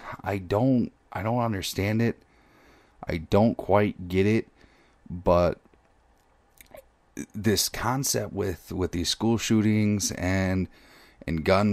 I don't I don't understand it. I don't quite get it, but this concept with with these school shootings and and gun